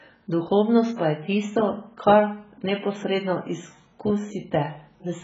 Duhovnost pa je tisto, kar neposredno izkusite v